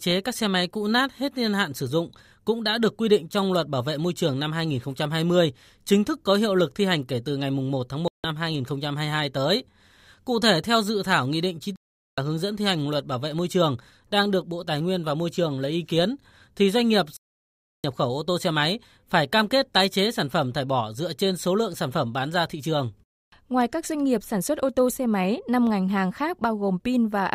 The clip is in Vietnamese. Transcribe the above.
chế các xe máy cũ nát hết niên hạn sử dụng cũng đã được quy định trong Luật Bảo vệ môi trường năm 2020, chính thức có hiệu lực thi hành kể từ ngày 1 tháng 1 năm 2022 tới. Cụ thể theo dự thảo nghị định chi tiết hướng dẫn thi hành Luật Bảo vệ môi trường đang được Bộ Tài nguyên và Môi trường lấy ý kiến thì doanh nghiệp nhập khẩu ô tô xe máy phải cam kết tái chế sản phẩm thải bỏ dựa trên số lượng sản phẩm bán ra thị trường. Ngoài các doanh nghiệp sản xuất ô tô xe máy, năm ngành hàng khác bao gồm pin và ắc